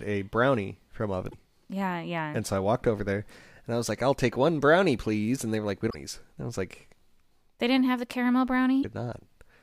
a brownie from Ovenly. Yeah, yeah. And so I walked over there and I was like, I'll take one brownie, please. And they were like, we brownies. And I was like, They didn't have the caramel brownie? did not.